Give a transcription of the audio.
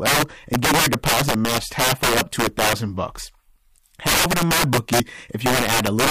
L, and get your deposit matched halfway up to a thousand bucks. Head over to MyBookie if you want to add a little